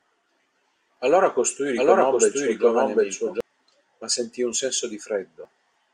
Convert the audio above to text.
Allora costui riconobbe il suo giovane amico, ma sentì un senso di freddo.